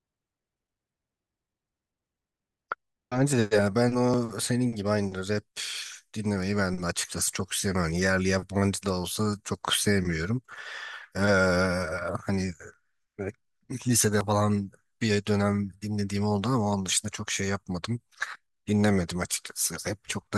Bence de ya ben o senin gibi aynı rap dinlemeyi ben de açıkçası çok sevmem. Hani yerli yabancı da olsa çok sevmiyorum. Ee, hani böyle lisede falan bir dönem dinlediğim oldu ama onun dışında çok şey yapmadım. Dinlemedim açıkçası. Rap çok